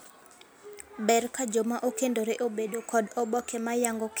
Ber ka joma okendore obedo kod oboke ma yango